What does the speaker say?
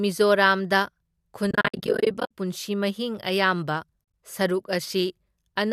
ꯃꯤꯖꯣꯔꯥꯝꯗ ꯈꯨꯟꯅꯥꯏꯒꯤ ꯑꯣꯏꯕ ꯄꯨꯟꯁꯤ ꯃꯍꯤꯡ ꯑꯌꯥꯝꯕ ꯁꯔꯨꯛ ꯑꯁꯤ